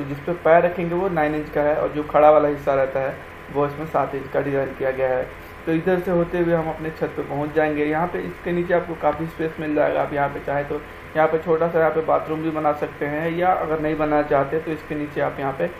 जिस पर पैर रखेंगे वो नाइन इंच का है और जो खड़ा वाला हिस्सा रहता है वो इसमें सात इंच का डिज़ाइन किया गया है तो इधर से होते हुए हम अपने छत पे पहुंच जाएंगे यहाँ पे इसके नीचे आपको काफ़ी स्पेस मिल जाएगा आप यहाँ पे चाहे तो यहाँ पे छोटा सा यहाँ पे बाथरूम भी बना सकते हैं या अगर नहीं बनाना चाहते तो इसके नीचे आप यहाँ पे